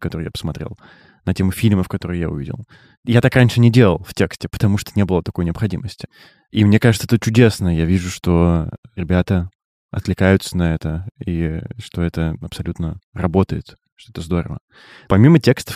которые я посмотрел, на тему фильмов, которые я увидел. Я так раньше не делал в тексте, потому что не было такой необходимости. И мне кажется, это чудесно. Я вижу, что ребята отвлекаются на это, и что это абсолютно работает что это здорово. Помимо текстов,